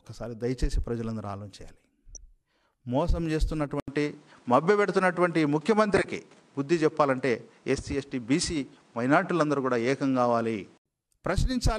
ఒక్కసారి దయచేసి ప్రజలందరూ ఆలోచించాలి మోసం చేస్తున్నటువంటి పెడుతున్నటువంటి ముఖ్యమంత్రికి బుద్ధి చెప్పాలంటే ఎస్సీ ఎస్టీ బీసీ మైనార్టీలందరూ కూడా ఏకం కావాలి ప్రశ్నించాలి